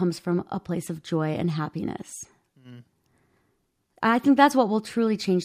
comes from a place of joy and happiness. Mm. I think that's what will truly change